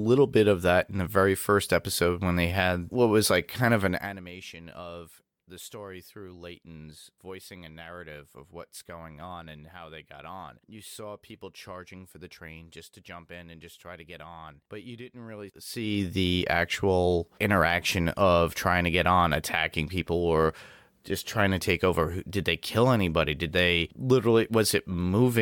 little bit of that in the very first episode when they had what was like kind of an animation of the story through Layton's voicing a narrative of what's going on and how they got on. You saw people charging for the train just to jump in and just try to get on, but you didn't really see the actual interaction of trying to get on, attacking people, or just trying to take over. Did they kill anybody? Did they literally, was it moving